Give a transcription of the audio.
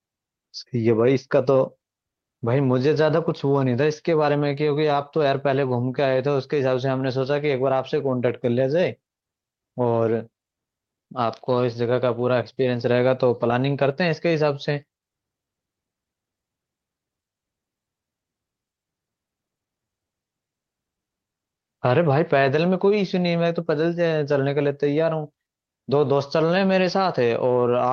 ये भाई इसका तो भाई मुझे ज्यादा कुछ वो नहीं था इसके बारे में क्योंकि आप तो यार पहले घूम के आए थे उसके हिसाब से हमने सोचा कि एक बार आपसे कांटेक्ट कर लिया जाए और आपको इस जगह का पूरा एक्सपीरियंस रहेगा तो प्लानिंग करते हैं इसके हिसाब से अरे भाई पैदल में कोई इश्यू नहीं है, मैं तो पैदल च- चलने के लिए तैयार हूँ दो दोस्त चल रहे हैं मेरे साथ है और